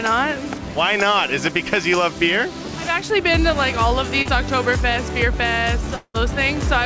not? Why not? Is it because you love beer? I've actually been to like all of these Oktoberfest, Beer Fest, those things. So I